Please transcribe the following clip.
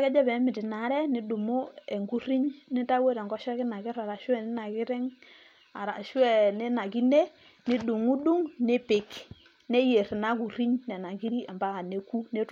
kemit ina are nidumu enkuriny nintayio te nkoshoke eina ker arashu eneina kiteng' arashu eneina kine nidung'udung' nipik neyier ina kurinyi nena kiri mpaka neku netoyu